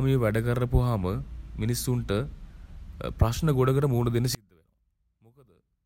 වැඩකරපුහාම මිනිස්සුන්ට ප්‍රශ්න ගොඩකට මුහුණදෙන සිද්ධ වෙනවා. මොකද